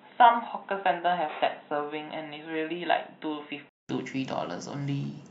some hawker centre have that serving and is really like two fifty to three dollars only